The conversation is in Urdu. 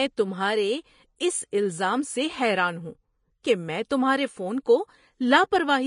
تمہارے اس الزام سے حیران ہوں کہ میں تمہارے فون کو لاپرواہی